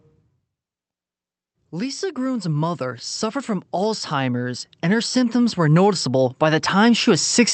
Lisa Gruen's mother suffered from Alzheimer's, and her symptoms were noticeable by the time she was